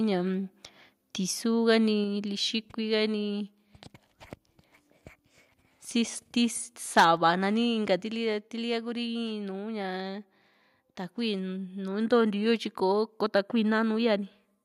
ti´su ka ni in lixikui ha ni si ti sa´va nani inka tili ra tili ka Kuri in nùù ña takui nu ntontiu yo tyi kò´o takuí nanu yaani.